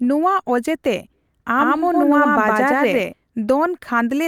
ᱱᱚᱣᱟ ᱚᱡᱮ ᱛᱮ ᱟᱢᱦᱚᱸ ᱱᱚᱣᱟ ᱵᱟᱡᱟᱨ ᱨᱮ ᱫᱚᱱ ᱠᱷᱟᱫᱞᱮ